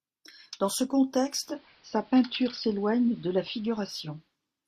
Dans ce contexte sa peinture s'éloigne de la figuration.